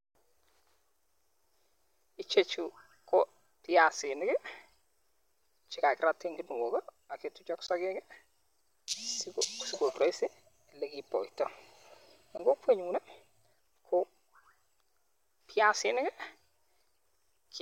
Ichechu cho piasinik che kakirat en kinuok, agetuch ak sagek, um sikoek rahisi ole kiiptoitoi. Eng' kokwet nyun, ko piasinik,